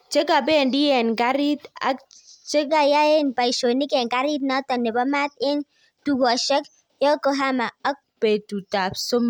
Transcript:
Chengapendin eng garit ak chenganyaen paishonik eng garit naton nepo mat eng tukoshek Yokohama ok petut ap somok